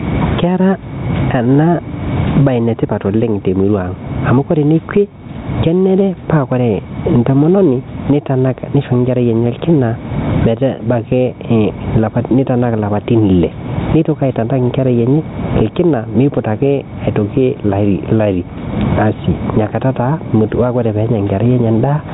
Kera ena baye ene tipat ooleng' te emurua aang'. Amu ore ene kwe kenare pee ore entomononi, neitanak, neisho enkerrai enye olkinametaa ebaiki neitanak ilapaitin ile. Neitoki ake aitanak enkerai enye olkina meiputaki olari asi. Ina kata taa metiu ana pore pee enya nkerai enye endaa,